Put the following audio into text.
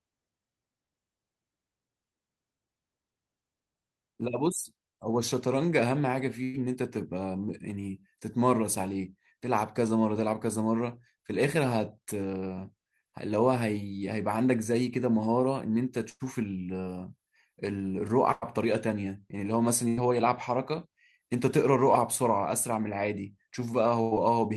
لا بص هو الشطرنج اهم حاجه فيه ان انت تبقى م- يعني تتمرس عليه تلعب كذا مره تلعب كذا مره في الاخر هت اللي هو هي... هيبقى عندك زي كده مهاره ان انت تشوف ال... الرقعة بطريقة تانية يعني اللي هو مثلا ايه هو يلعب حركة انت تقرا الرقعة بسرعة اسرع من العادي تشوف بقى هو اه هو